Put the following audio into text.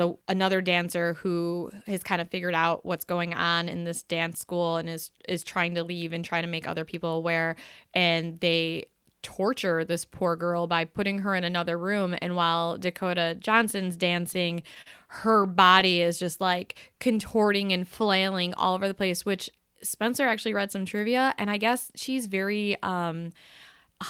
a another dancer who has kind of figured out what's going on in this dance school and is is trying to leave and trying to make other people aware and they torture this poor girl by putting her in another room and while Dakota Johnson's dancing her body is just like contorting and flailing all over the place which Spencer actually read some trivia and I guess she's very um